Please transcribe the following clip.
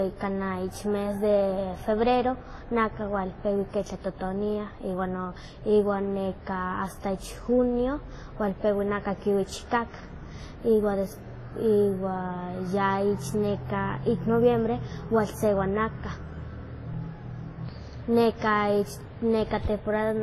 kana ich mes de febrero naka wal pewa tlatotonia iwa iwa neka asta ich junio walpewa naka kiuwi chikawak. Iwa desp- iwa ya ich neka ich noviembre, walsewa naka. Neka ich neka temporada ni